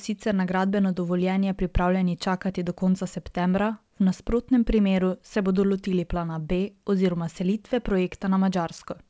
sicer na gradbeno dovoljenje pripravljeni čakati do konca septembra, v nasprotnem primeru se bodo lotili plana B oziroma selitve projekta na Madžarsko.